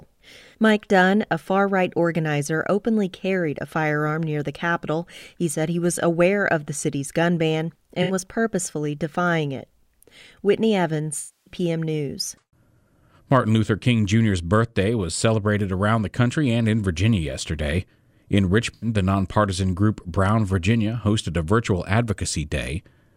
Mike Dunn, a far right organizer, openly carried a firearm near the Capitol. He said he was aware of the city's gun ban and was purposefully defying it. Whitney Evans, VPM News. Martin Luther King Jr.'s birthday was celebrated around the country and in Virginia yesterday. In Richmond, the nonpartisan group Brown Virginia hosted a virtual advocacy day.